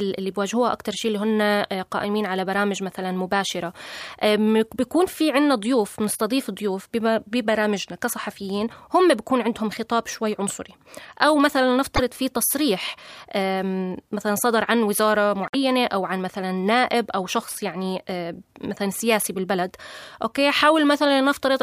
اللي بواجهوها أكثر شيء اللي هن آه، قائمين على برامج مثلا مباشرة بيكون في عنا ضيوف بنستضيف ضيوف ببرامجنا كصحفيين هم بيكون عندهم خطاب شوي عنصري أو مثلا نفترض في تصريح مثلا صدر عن وزارة معينة أو عن مثلا نائب أو شخص يعني آه، مثلا سياسي بالبلد أوكي حاول مثلا نفترض